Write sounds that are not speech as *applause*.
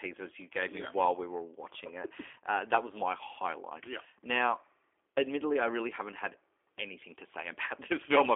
Maltesers you gave me yeah. while we were watching it. Uh, that was my highlight. Yeah. Now, admittedly, I really haven't had anything to say *laughs* about this film. I've